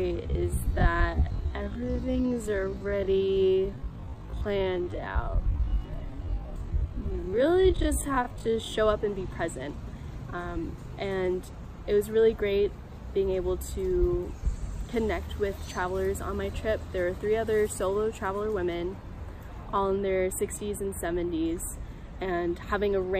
is that everything's already planned out. You really just have to show up and be present. Um, and it was really great being able to connect with travelers on my trip. There were three other solo traveler women, all in their 60s and 70s, and having a